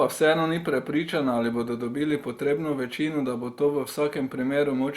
pa vseeno ni prepričana, ali bodo dobili potrebno večino, bo pa to v vsakem primeru